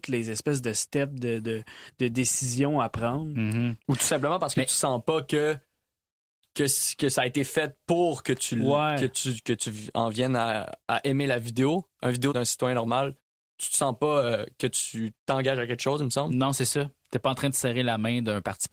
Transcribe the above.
les espèces de steps de, de, décisions à prendre. Mm-hmm. Ou tout simplement parce que tu sens pas que, que, que ça a été fait pour que tu, que tu, que tu en viennes à, aimer la vidéo, un vidéo d'un citoyen normal. Tu te sens pas euh, que tu t'engages à quelque chose, il me semble. Non, c'est ça. T'es pas en train de serrer la main d'un parti